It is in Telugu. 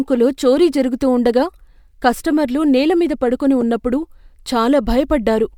బ్యాంకులో చోరీ జరుగుతూ ఉండగా, కస్టమర్లు నేల మీద పడుకొని ఉన్నప్పుడు, చాలా భయపడ్డారు.